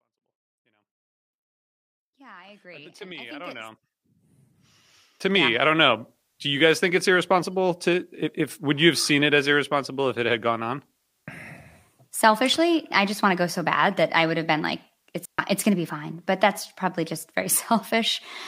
irresponsible, you know. Yeah, I agree. Uh, to me, I, I don't know. To me, yeah. I don't know. Do you guys think it's irresponsible to if, if would you have seen it as irresponsible if it had gone on? Selfishly, I just want to go so bad that I would have been like, it's fine. It's going to be fine. But that's probably just very selfish.